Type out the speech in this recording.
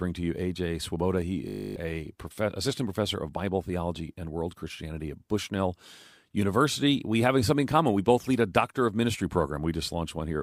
bring to you AJ Swoboda. He is a prof- assistant professor of Bible theology and world Christianity at Bushnell University. We having something in common. We both lead a Doctor of Ministry program. We just launched one here